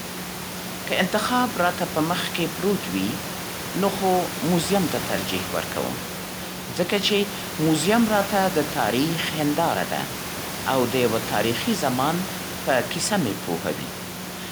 که انتخاب راته په مخ کې پروت وي نو خو موزیم ته ترجیح ورکوم. ځکه چې موزیم راته د تاریخ هنداره ده او د یوه تاریخي زمان په کیسه مې پوهوي.